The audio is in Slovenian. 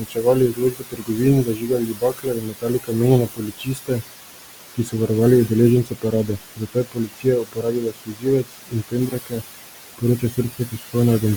uničevali izložbe trgovin, zažigali bakle in metali kamenje na policiste, ki so varovali udeležence parade, zato je policija uporabila solzivec in pendreke, poroča srbska tiskovna